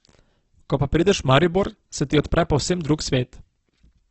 Ko pa prideš v Maribor, se ti odpre povsem drug svet.